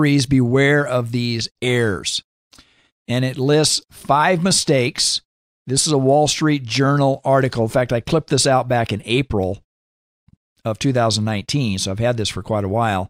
Beware of These Errors. And it lists five mistakes. This is a Wall Street Journal article. In fact, I clipped this out back in April of 2019, so I've had this for quite a while.